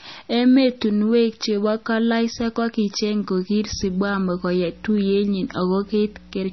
Emotunwek chebo dolaishek akicheg kokiter Zimbabwe koyai tuyet nyin okoi koit